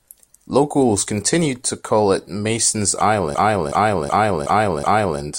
Locals continued to call it "Mason's Island"